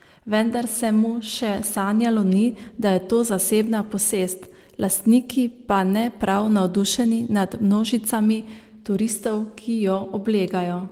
Vendar se mu še sanjalo ni, da je to zasebna posest, lastniki pa ne prav navdušeni nad množicami turistov, ki jo oblegajo.